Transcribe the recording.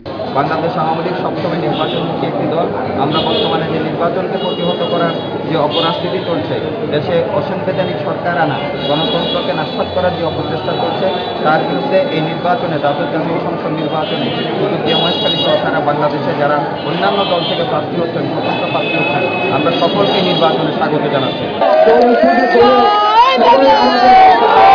বাংলাদেশ আওয়ামী লীগ সবসময় নির্বাচনমুখী একটি দল আমরা বর্তমানে যে নির্বাচনকে প্রতিহত করার যে অপরাস্থিতি চলছে দেশে অসাংবিধানিক সরকার আনা গণতন্ত্রকে নাশাত করার যে অপচেষ্টা চলছে তার বিরুদ্ধে এই নির্বাচনে দ্বাদশ জাতীয় সংসদ নির্বাচনে মহেশখালী সহ সারা বাংলাদেশে যারা অন্যান্য দল থেকে প্রার্থী হচ্ছেন স্বতন্ত্র প্রার্থী হচ্ছেন আমরা সকলকে নির্বাচনে স্বাগত জানাচ্ছি